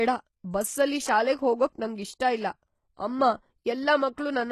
ಬೇಡ! ಬಸ್ಸಲ್ಲಿ ಶಾಲೆಗ್ ಹೋಗೋಕ್ ನಂಗಿಷ್ಟ ಇಲ್ಲ, ಅಮ್ಮ. ಎಲ್ಲಾ ಮಕ್ಳು